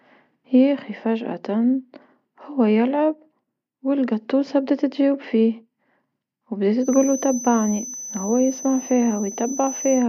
يا أخي فجأة هو يلعب والقطوسة بدأت تجاوب فيه، وبدات تقوله تبعني هو يسمع فيها ويتبع فيها